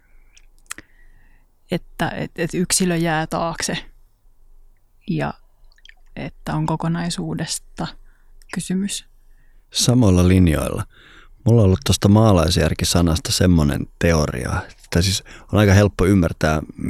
että et, et yksilö jää taakse ja että on kokonaisuudesta kysymys. Samoilla linjoilla. Mulla on ollut tuosta maalaisjärkisanasta semmoinen teoria, että siis on aika helppo ymmärtää,